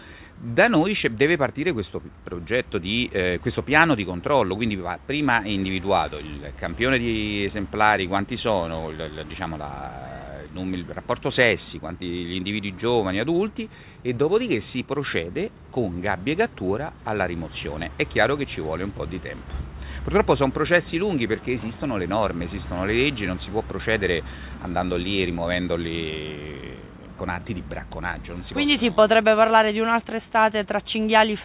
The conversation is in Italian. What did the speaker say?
Da noi deve partire questo progetto di eh, questo piano di controllo, quindi va prima individuato il campione di esemplari, quanti sono, il, il, diciamo la, il, il rapporto sessi, quanti gli individui giovani, adulti e dopodiché si procede con gabbia e cattura alla rimozione. È chiaro che ci vuole un po' di tempo. Purtroppo sono processi lunghi perché esistono le norme, esistono le leggi, non si può procedere andando lì e rimuovendoli con atti di bracconaggio. Si Quindi possono... si potrebbe parlare di un'altra estate tra cinghiali,